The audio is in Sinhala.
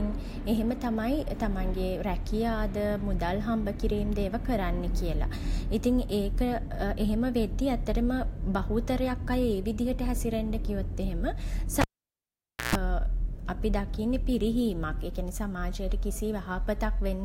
එහෙම තමයි තමන්ගේ රැකියාද මුදල් හම්බ කිරීම්ද ඒව කරන්නේ කියල. ඉතින් ඒක එහෙම වෙද්දි බහුතරයක් අය ඒ විදිහට හැසිරෙන්ඩ ගියොත් එහෙම අපි දකින්නෙ පිරිහීමක්. ඒ කියන්නේ සමාජයට කිසි යහපතක් වෙන්නේ